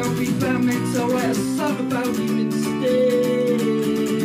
can't be bandmates I'll write a song about you instead